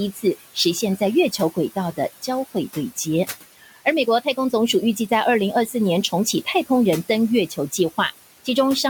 一次实现在月球轨道的交会对接。而美国太空总署预计在二零二四年重启太空人登月球计划，其中商